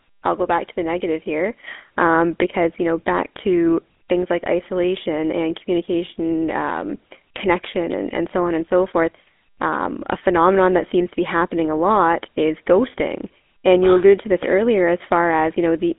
I'll go back to the negative here um, because, you know, back to things like isolation and communication, um, connection, and, and so on and so forth. Um, a phenomenon that seems to be happening a lot is ghosting. And you alluded to this earlier as far as, you know, the